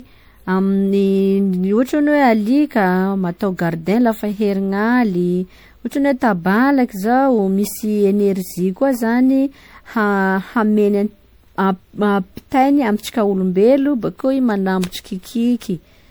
amin'ny ôtrany oe alika mba atao gardien lafa herignaly, ôtrany oe tabalaky zao misy enerizy koa zany ha- hameny am- a- ampitainy amintsika olombelo bakeo igny manambitsy tsikiky.